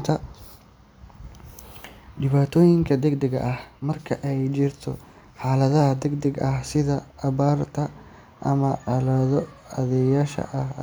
dhibaatooyinka degdegga ah. Marka ay jirto xaalad degdeg ah sida abaar ama colaado, odayaasha